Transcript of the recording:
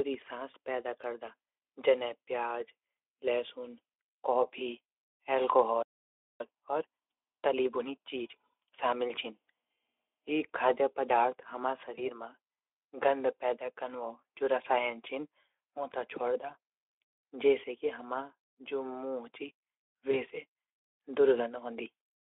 बुरी सांस पैदा करदा। जनैई प्याज, लहसुन, कॉफी, एल्कोहल, और तली भुनी चीज। शामिल छिन। ई खाद्य पदार्थ हमर शरीर मा गंद पैदा कन वोलू रसायन छन। ऊथै छुडदा। जैसे की हमरू जू मूहँ च वे से दुर्गंध औंदी।